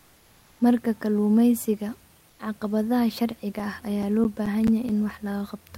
Marka kalluumeysiga, caqabadaha sharciga ah ayaa loo baahan yahay in wax laga qabto.